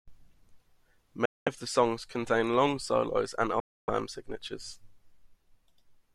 Many of the songs contain long solos and odd time signatures.